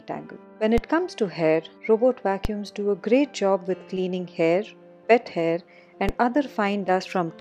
anti-tangle. When it comes to hair, robot vacuums do a great job with cleaning hair, pet hair, and other fine dust from